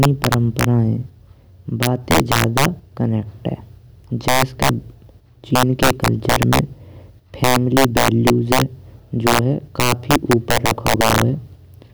परंपरा हैं बाते ज्यादा कनेक्ट है। जैस के चीन के कल्चर में फैमिली फैमिली वेल्युसेय काफी ऊपर रखो गयो है।